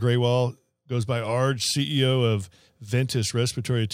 Grewal, goes by Arj, CEO of Ventus Respiratory